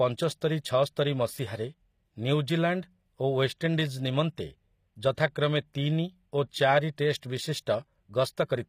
ପଞ୍ଚସ୍ତରି ଛଅସ୍ତରି ମସିହାରେ ନ୍ୟୁଜିଲାଣ୍ଡ ଓ ୱେଷ୍ଟଇଣ୍ଡିଜ୍ ନିମନ୍ତେ ଯଥାକ୍ରମେ ତିନି ଓ ଚାରି ଟେଷ୍ଟବିଶିଷ୍ଟ ଗସ୍ତ କରିଥିଲେ